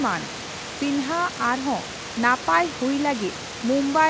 ᱥᱤᱱᱦᱟ ᱟᱨᱦᱚᱸ ᱱᱟᱯᱟᱭ ᱦᱩᱭ ᱞᱟᱹᱜᱤᱫ ᱢᱩᱢᱵᱟᱭ